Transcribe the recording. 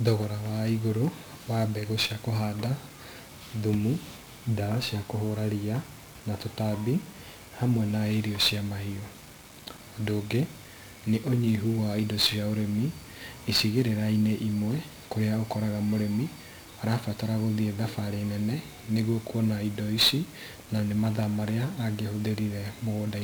Thogora wa igũrũ wa mbegu cia kũhanda, thumu, ndawa cia kũhũra ria na tũtambi hamwe na irio cia mahiu. Ũndũ ũngĩ nĩ ũnyihu wa indo cia ũrĩmi icigĩrĩra-inĩ imwe kũria ũkoraga mũrĩmi arabatara gũthiĩ thabarĩ nene nĩguo kuona indo ici na nĩ mathaa marĩa angĩhuthĩrire mũgũnda-inĩ